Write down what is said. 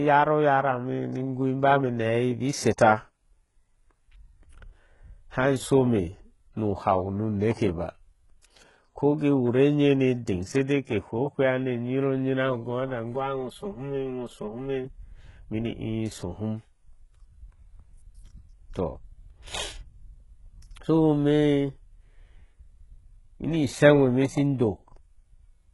yara oyara me ni ingui in bame ni aha ibren seta hai some nu whau nu uneke ba. ko kin wur eye ni edeŋ saidai ke nyira onyira nike hwea ohwea. usu goh ata aŋwa iŋo ushokun ko shaa meti il inshohen ime ni isem eme ishin dok